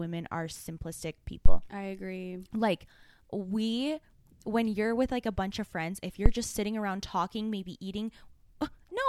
women are simplistic people i agree like we when you're with like a bunch of friends if you're just sitting around talking maybe eating